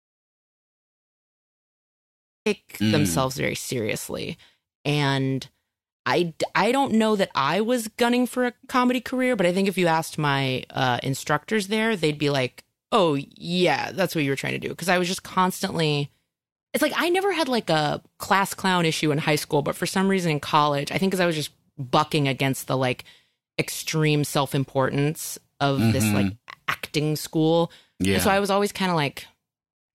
take mm. themselves very seriously, and I, I don't know that I was gunning for a comedy career, but I think if you asked my uh, instructors there, they'd be like, oh, yeah, that's what you were trying to do. Because I was just constantly, it's like I never had like a class clown issue in high school, but for some reason in college, I think because I was just bucking against the like extreme self importance of mm-hmm. this like acting school. Yeah. And so I was always kind of like